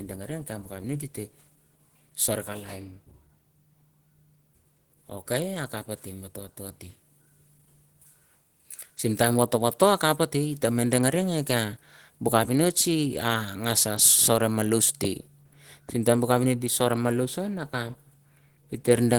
dang ehrah buh capnist hite sorh noh kalai. Ok akaph teh mi toh, toh tih, sim time hote wohotoh, hoteh meh dang hareh buh capnist, ho gash shorr na malan lus teh, sim time gih sorh mah lus han ah kaph, gita rah